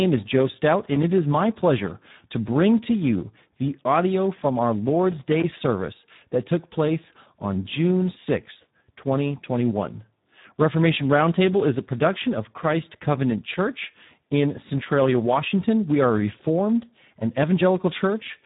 name is Joe Stout, and it is my pleasure to bring to you the audio from our Lord's Day service that took place on June 6th, 2021. Reformation Roundtable is a production of Christ Covenant Church in Centralia, Washington. We are a reformed and evangelical church